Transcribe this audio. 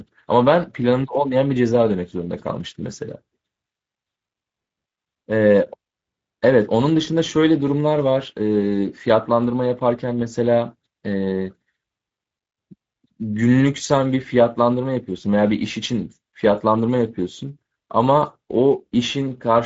Ama ben planımda olmayan bir ceza ödemek zorunda kalmıştım mesela. E, Evet, onun dışında şöyle durumlar var. Ee, fiyatlandırma yaparken mesela günlük sen bir fiyatlandırma yapıyorsun veya bir iş için fiyatlandırma yapıyorsun. Ama o işin